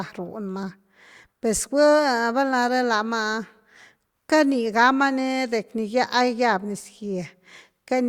runma’ pez guval nare laama’ canigamany dekny a yab nizgyee, kany